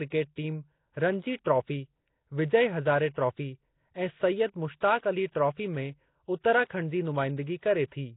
Cricket team Ranji trophy, Vijay Hazare trophy, ऐं Syed Mushtaq Ali trophy में उत्तराखंड जी नुमाइंदगी करे थी।